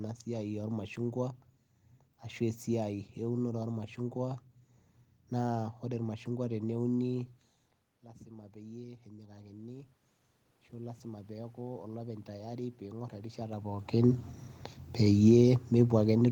ena siai ormashungwa ashu esiai eunore ormashungwa naa ore irmashungwa teneuni lasima peyie enyikakini ashu lasima peeku olopeny tayari ping'orr erishata pookin peyie mepuo ake netum